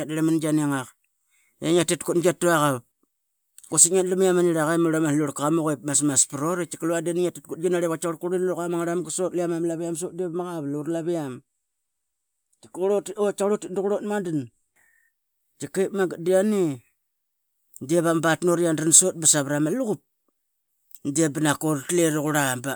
ngiadlam man gianing aqa. I ngiatit qut giatuaqap quasik ngiadran i ama niraqa i ngri ama slurka qamuqa ip masmas prot qatika lua de nani ngiatit qutginarep i qatiqar qureliama malavian sot pamaqaval uralavian qatitka qurotpuk i qatitka utitduqurot madan qatikep i yani dep ama bartanot i ya dransot savaramaluqup. Debanka uratle i raqura banakora